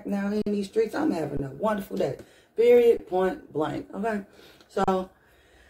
out here in these streets, I'm having a wonderful day. Period. Point blank. Okay? So,